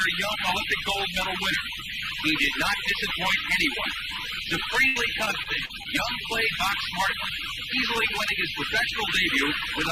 their young Olympic gold medal winner, he did not disappoint anyone. Supremely confident, Young played Box smartly, easily winning his professional debut with